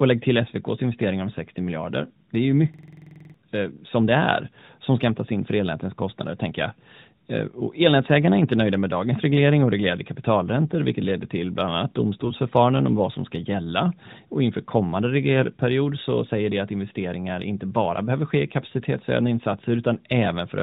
och lägg till SVKs investeringar om 60 miljarder. Det är ju mycket Eh, som det är, som ska hämtas in för elnätens kostnader, tänker jag. Eh, och elnätsägarna är inte nöjda med dagens reglering och reglerade kapitalräntor, vilket leder till bland annat domstolsförfaranden om vad som ska gälla. Och inför kommande reglerperiod så säger det att investeringar inte bara behöver ske i kapacitetshöjande insatser, utan även för att